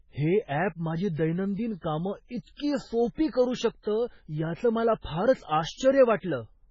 हे अॅप माझी दैनंदिन कामं इतकी सोपी करू शकतं याचं मला फारच आश्चर्य वाटलं.